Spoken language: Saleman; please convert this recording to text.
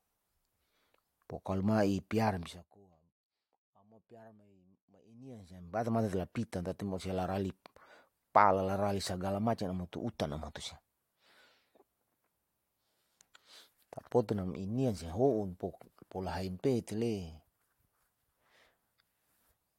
poklo mai piaran bisa koa, a'u mau piara me mei inia siam baran mata lapitan tatin mosilari pala la lari sagala macam a'u moto utan'a na moto siam tapoton nam inia sia houn pola haim peti'le,